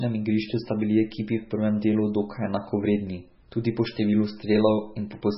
igrišču sta bili ekipi v prvem delu dokaj enakovredni, tudi po številu strelov in po